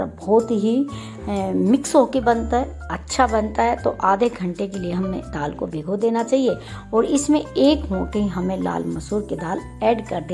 बहुत ही मिक्स होके बनता है अच्छा बनता है तो आधे घंटे के लिए हमें दाल को भिगो देना चाहिए और इसमें एक मोटी हमें लाल मसूर की दाल ऐड कर